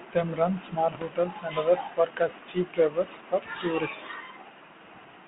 them run small hotels and others work as jeep drivers for tourists.